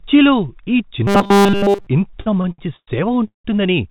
కొచ్చిలో ఈ చిన్న హోటల్లో ఇంత మంచి సేవ ఉంటుందని